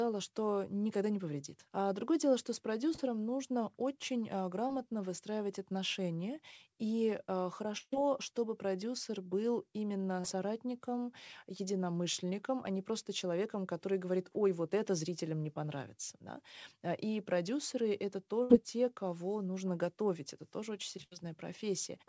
что никогда не повредит. А другое дело, что с продюсером нужно очень а, грамотно выстраивать отношения, и а, хорошо, чтобы продюсер был именно соратником, единомышленником, а не просто человеком, который говорит, ой, вот это зрителям не понравится. Да? А, и продюсеры — это тоже те, кого нужно готовить, это тоже очень серьезная профессия.